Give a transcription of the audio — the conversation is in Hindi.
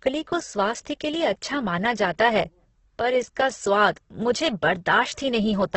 को स्वास्थ्य के लिए अच्छा माना जाता है पर इसका स्वाद मुझे बर्दाश्त ही नहीं होता